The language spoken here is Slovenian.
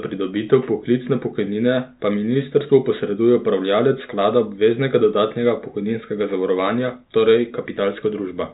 pridobitev poklicne pokojnine pa ministrstvu posreduje upravljavec sklada obveznega dodatnega pokojninskega zavarovanja, torej Kapitalska družba.